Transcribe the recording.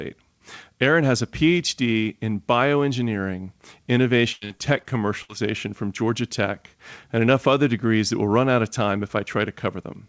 Aaron has a PhD in bioengineering, innovation, and tech commercialization from Georgia Tech, and enough other degrees that we'll run out of time if I try to cover them.